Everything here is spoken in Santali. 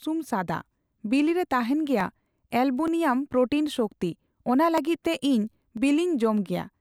ᱠᱩᱥᱩᱢ ᱥᱟᱫᱟ ᱾ᱵᱤᱞᱤᱨᱮ ᱛᱟᱦᱮᱱ ᱜᱮᱭᱟ ᱮᱞᱵᱩᱱᱤᱭᱟᱢ ᱯᱨᱚᱴᱤᱱ ᱥᱚᱠᱛᱤ ᱚᱱᱟ ᱞᱟᱹᱜᱤᱫ ᱛᱮ ᱤᱧ ᱵᱤᱞᱤᱧ ᱡᱚᱢᱜᱮᱭᱟ